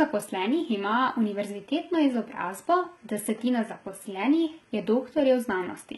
zaposlenih ima univerzitetno izobrazbo, desetina zaposlenih je doktorjev znanosti.